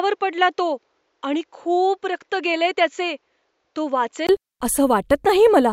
पडला तो आणि खूप रक्त गेलेय त्याचे. तो वाचेल असं वाटत नाही मला.